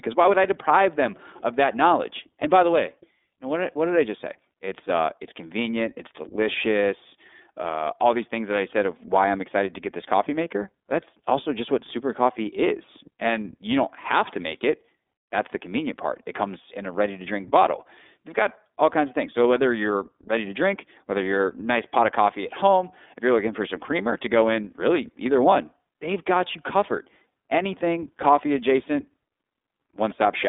because why would I deprive them of that knowledge and by the way you know what what did I just say it's uh it's convenient it's delicious uh, all these things that I said of why I'm excited to get this coffee maker that's also just what super coffee is and you don't have to make it that's the convenient part. It comes in a ready to drink bottle. They've got all kinds of things. So whether you're ready to drink, whether you're nice pot of coffee at home, if you're looking for some creamer to go in, really either one, they've got you covered. Anything coffee adjacent, one-stop